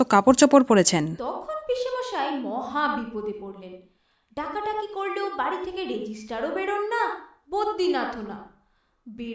কাপড় চোপড় পরেছেন তখন মশাই মহা বিপদে পড়লেন ডাকাটাকি করলেও বাড়ি থেকে রেজিস্টারও বেরোন না বদ্রীনাথও না